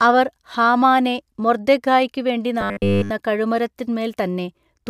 അവർ ഹാമാനെ മൊർദ്ദെഖായിക്കു വേണ്ടി നാട്ടിയിരുന്ന കഴുമരത്തിന്മേൽ തന്നേ